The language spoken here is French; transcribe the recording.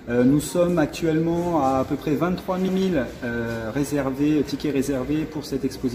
Euh, nous sommes actuellement à à peu près 23 000 réservés, tickets réservés pour cette exposition,